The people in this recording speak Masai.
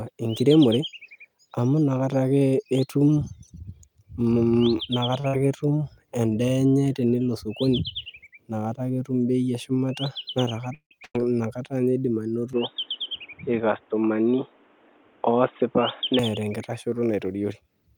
enkiremore amu nakata ake etum endaa enye tenelo osokoni inakata ake etum bei eshumata inakata ake iidim anoto irkastomani oosipa neeta enkitashoto naitoriori.